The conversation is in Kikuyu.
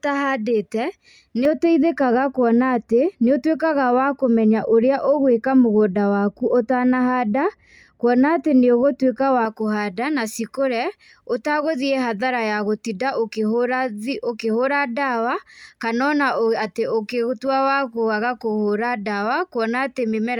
ũtahandĩte nĩ ũteithĩkaga kuona atĩ nĩ ũtuĩkaga wa kũmenya ũrĩa ũgwĩka mũgũnda waku ũtanahanda. Kwona atĩ nĩ ũgũtuĩka wa kũhanda na cikũre ũtagũthiĩ hathara ya gũtinda ũkĩhũra ndawa, kana ona atĩ ũgĩtua wa kwaga kũhũra ndawa kuona atĩ mĩmera